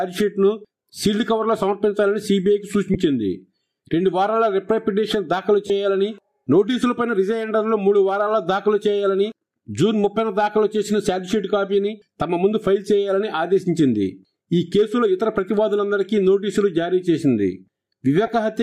ఛార్జ్షీట్ను sealed కవర్లో సమర్పించాలని సీబీఐకి సూచించింది రెండు వారాల రిప్లై పిటిషన్ దాఖలు చేయాలని నోటీసులపైన రిజైండర్లు మూడు వారాల దాఖలు చేయాలని జూన్ ముప్పైన దాఖలు చేసిన ఛార్జ్షీట్ కాపీని తమ ముందు ఫైల్ చేయాలని ఆదేశించింది ఈ కేసులో ఇతర ప్రతివాదులందరికీ నోటీసులు జారీ చేసింది వివేక హత్య